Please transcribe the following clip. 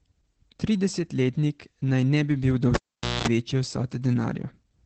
Tridesetletnik naj ne bi bil večje vsote denarja.